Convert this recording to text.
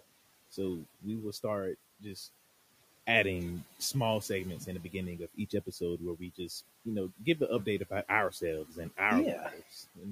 So we will start just adding small segments in the beginning of each episode where we just you know give an update about ourselves and our yeah. lives and